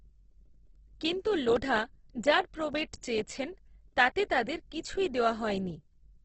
কিন্ত্ত লোঢা যার প্রবেট চেয়েছেন তাতে তাঁদের কিছুই দেওয়া হয়নি